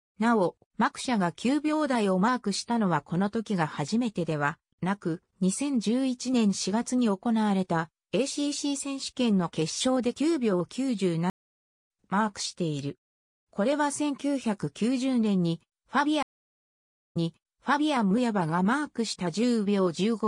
なお、マクシャが9秒台をマークしたのはこの時が初めてではなく、2011年4月に行われた ACC 選手権の決勝で9秒97マークしている。これは1990年にファビアン・ムヤバがマークした10秒15